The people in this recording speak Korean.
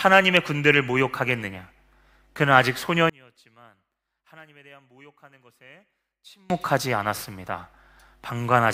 하나님의 군대를 모욕하겠느냐? 그는 아직 소년이었지만 하나님에 대한 모욕하는 것에 침묵하지 않았습니다. 방관하지